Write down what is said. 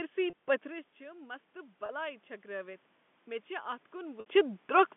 سٲرۍسٕے پٔتھرس چھ مستہٕ بلاے چھٔکرٲوتھ۔ مےٚ چھےٚ اتھ کن وٕچھتھ درٛۄکھ